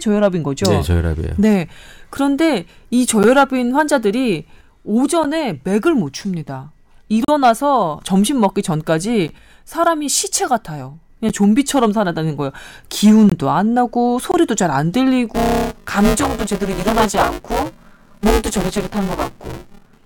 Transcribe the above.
저혈압인 거죠. 네, 저혈압이에요. 네. 그런데 이 저혈압인 환자들이 오전에 맥을 못 춥니다. 일어나서 점심 먹기 전까지 사람이 시체 같아요. 그냥 좀비처럼 살아다니는 거예요. 기운도 안 나고 소리도 잘 안 들리고 감정도 제대로 일어나지 않고 몸도 저릿저릿한 것 같고.